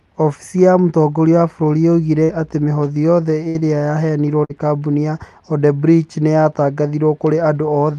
Ofisi ya mũtongoria wa bũrũri yoigire atĩ mĩhothi yothe ĩrĩa yaheanĩtwo nĩ kambuni ya Ode-brectch nĩ yatangathirwo kũrĩ andũ othe.